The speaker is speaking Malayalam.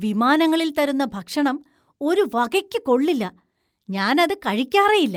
വിമാനങ്ങളില്‍ തരുന്ന ഭക്ഷണം ഒരു വകയ്ക്ക് കൊള്ളില്ല, ഞാന്‍ അത് കഴിക്കാറേയില്ല.